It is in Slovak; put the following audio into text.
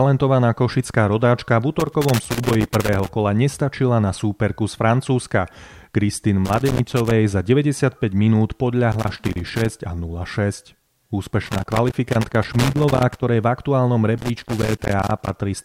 talentovaná košická rodáčka v útorkovom súboji prvého kola nestačila na súperku z Francúzska. Kristín Mladenicovej za 95 minút podľahla 4-6 a 0-6. Úspešná kvalifikantka Šmídlová, ktorej v aktuálnom rebríčku VTA patrí